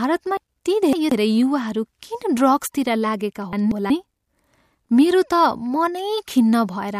भारतमा यति धेरै युवाहरू किन ड्रग्सतिर लागेका होलान् नि? मेरो त मनै खिन्न भएर